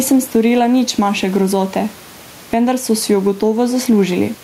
nisem storila nič manjše grozote, vendar so si jo gotovo zaslužili.